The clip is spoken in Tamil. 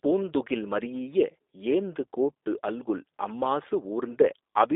பூந்துகில் மரீஇய ஏந்துகோட்டு அல்குல் அம்மாசு ஊர்ந்த